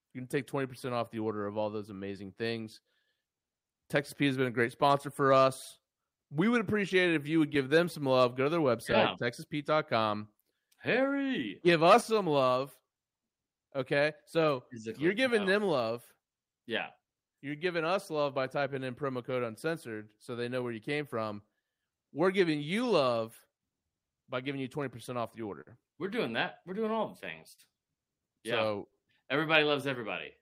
You can take 20% off the order of all those amazing things. Texas Pete has been a great sponsor for us. We would appreciate it if you would give them some love. Go to their website, yeah. texaspete.com. Harry, give us some love. Okay. So Physically, you're giving them love. Yeah. You're giving us love by typing in promo code uncensored so they know where you came from. We're giving you love by giving you 20% off the order. We're doing that. We're doing all the things. Yeah. So everybody loves everybody.